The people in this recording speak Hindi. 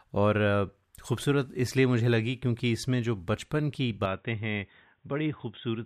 और खूबसूरत इसलिए मुझे लगी क्योंकि इसमें जो बचपन की बातें हैं बड़ी खूबसूरती